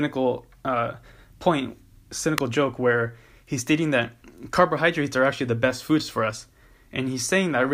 cynical uh, point, cynical joke where he's stating that carbohydrates are actually the best foods for us, and he's saying that